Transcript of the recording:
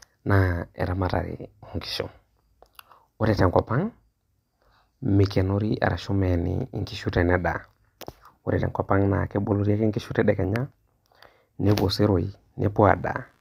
naa eramatare oonkishu. Ore tenkopang meikinori arashu meeni nkishu tene daa. Ore tenkopang naa kebolori ake inkishu tadekenya ,nepuo iseroi , nepuo adaa,